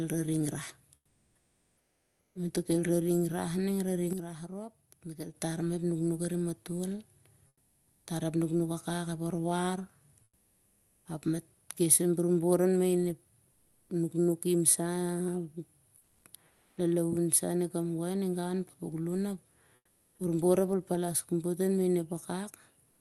araring rah. araring rah rop del kel tar mah ep nuknuk arim matol borbor an main ep nuknuk akak ap ep lalaun sah ane kamgoi aninga an palpuklun. borbor ap ol palas kobot main ep wakak.